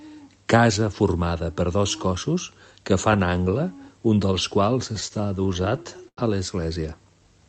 Casa formada per dos cossos que fan angle, un dels quals està adossat a l'església.